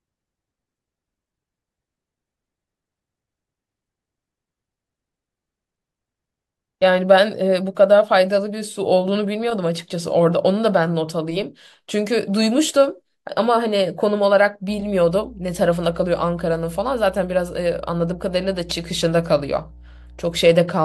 Yani ben e, bu kadar faydalı bir su olduğunu bilmiyordum açıkçası orada. Onu da ben not alayım. Çünkü duymuştum ama hani konum olarak bilmiyordum ne tarafında kalıyor Ankara'nın falan. Zaten biraz e, anladığım kadarıyla da çıkışında kalıyor. Çok şeyde